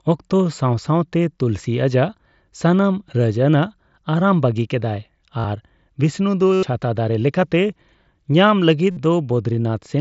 ᱚᱠᱛᱚ ᱥᱟᱣ ᱥᱟᱣᱛᱮ ᱛᱩᱞᱥᱤ ᱟᱡᱟᱜ ᱥᱟᱱᱟᱢ ᱨᱟᱡᱽᱟᱱᱟᱜ ᱟᱨᱟᱢ ᱵᱟᱹᱜᱤ ᱠᱮᱫᱟᱭ ᱟᱨ ᱵᱤᱥᱱᱩ ᱫᱚ ᱪᱷᱟᱛᱟ ᱫᱟᱨᱮ ᱞᱮᱠᱟᱛᱮ ᱧᱟᱢ ᱞᱟᱹᱜᱤᱫ ᱫᱚ ᱵᱚᱫᱨᱤᱱᱟᱛᱷ ᱥᱮᱱ